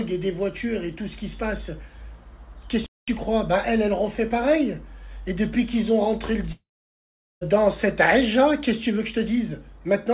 et des voitures et tout ce qui se passe. Qu'est-ce que tu crois Ben, elle, elle refait pareil. Et depuis qu'ils ont rentré le dans cet âge, qu'est-ce que tu veux que je te dise Maintenant,